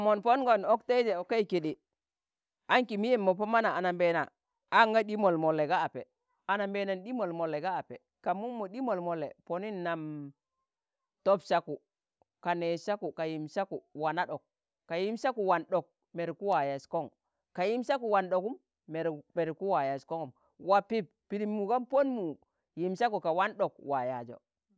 mọ pong̣on ok tẹijẹ okai keɗe, anki miyem mo pọ mana ananbeena aṇ ga ɗi mol mole ga ape, ananbeena ɗi mol- mole ga ape ka mu mo ɗii mol- mole ponin nam top saku ka neeg saku ka yim saku wana ɗok ka yim saku wan ɗok meruk ku wa yaaz koṇ, ka yim saku wan ɗogum meruk meruk ku waa yaa waa pip pidim mu̱u gin pon mu yim saku ka wan ɗok waa yaazo.